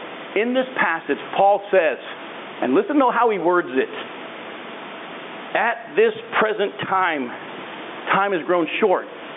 In this passage, Paul says, and listen to how he words it at this present time, time has grown short.